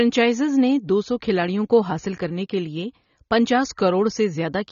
franchises نے دو سو کھلاڑیوں کو حاصل کرنے کے لیے پنچاس کروڑ سے زیادہ